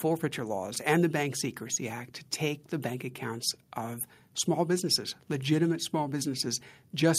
forfeiture laws and the Bank Secrecy Act to take the bank accounts of small businesses, legitimate small businesses, just